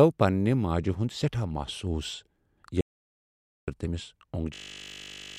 گوٚو پنٛنہ ماجہِ ہُند سیٹھاہ محسوس ییٚلہ تمِس او٘نگجن نِش